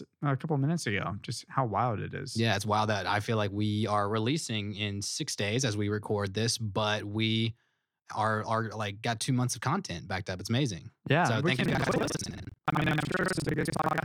a couple minutes ago, just how wild it is. Yeah, it's wild that I feel like we are releasing in six days as we record this, but we are are like got two months of content backed up. It's amazing. Yeah, so thank you guys quit. for listening. I mean, I'm sure it's the biggest podcast